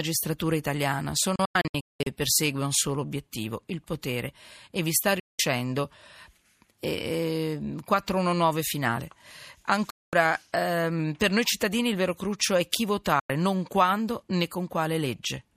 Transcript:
magistratura italiana. Sono anni che persegue un solo obiettivo, il potere, e vi sta riuscendo. E, 419 ehm, finale. Ancora, ehm, per noi cittadini il vero cruccio è chi votare, non quando né con quale legge.